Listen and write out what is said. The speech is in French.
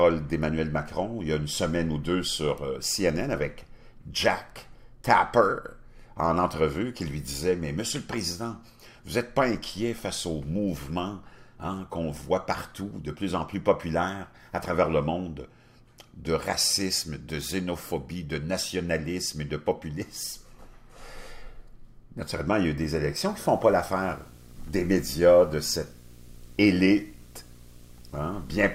paroles d'Emmanuel Macron il y a une semaine ou deux sur euh, CNN avec Jack Tapper en entrevue qui lui disait « Mais Monsieur le Président, vous n'êtes pas inquiet face au mouvement hein, qu'on voit partout, de plus en plus populaire à travers le monde ?» de racisme, de xénophobie, de nationalisme et de populisme. Naturellement, il y a des élections qui ne font pas l'affaire des médias, de cette élite hein, bien